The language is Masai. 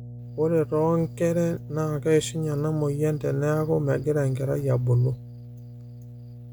ore too nkere naa keishunye ena moyian teneeku megira enkerai abulu